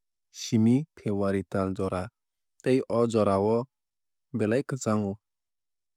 simi february tal jora tei o jorao belai kwchango.